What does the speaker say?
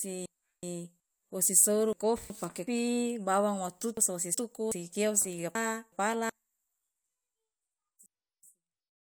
wosi souru pake kofi bawang wa tutuku wosi gapala.